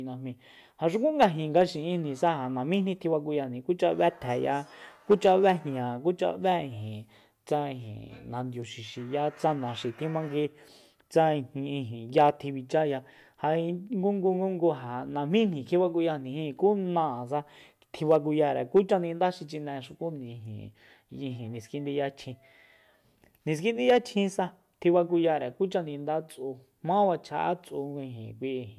najmi ja xuku nga jin nga xi'ijnisa ja namíjni tjibakuyajni kucha b'e tjeya kucha b'ejña kucha b'e ijin tasa ijin nandiu xixiya tsa naxi tjimangui tsa ya tjibichaya ja ngungungungu ja namíjni kjibakuyajnijin ku náasa kjibakuyare kucha ninda xi chine ijin niskindi yachjin niskindi yachjinsa tjibakuyare kucha ninda tsu jmá facha'a tsu ijin kui